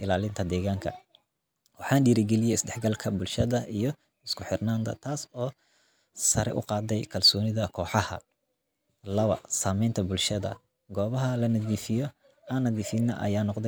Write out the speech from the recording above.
ilaalinta deeganka, waxaan diiri galiye is dex galka bulshada iyo isku xirnaanta taas oo sare uqaade deeganka bulshada, laba sameenta bulshada goobaha lanadiifiyo aanan nadiifin ayaa noqde